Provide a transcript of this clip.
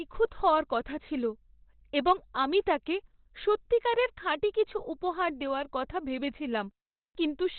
নিখুঁত হওয়ার কথা ছিল এবং আমি তাকে সত্যিকারের খাঁটি কিছু উপহার দেওয়ার কথা ভেবেছিলাম; কিন্তু